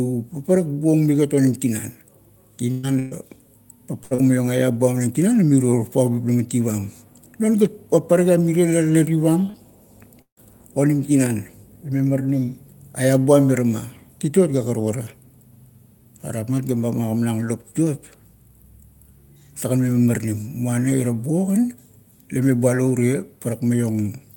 ga paparak buong migat onim tinan. Tinan la, paparak maiong eap buam onim tinan la mirio upaubip laman tivam. Non gat paparakiap mirie la tale tivam, onim tinan, me maranim eap buam irama. Tituot ga karukara, are rapmat gaba magamanang lop tituot, talegan me maranim. Muana ira buo gan, la ime bualo urie parak maiong